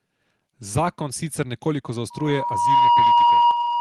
Zakon sicer nekoliko zaostruje azilno politiko.